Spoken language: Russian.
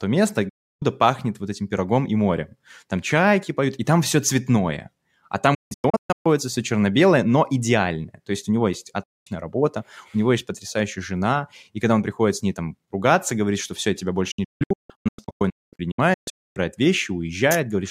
то место, пахнет вот этим пирогом и морем. Там чайки поют, и там все цветное. А там, где он находится, все черно-белое, но идеальное. То есть у него есть отличная работа, у него есть потрясающая жена, и когда он приходит с ней там ругаться, говорит, что все, я тебя больше не люблю, она спокойно воспринимает все, собирает вещи, уезжает, говорит,